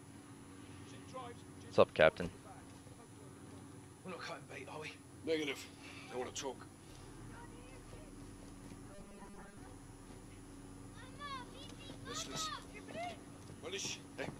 What's up, Captain? We're not cutting bait, are we? Negative. want to talk. Hey,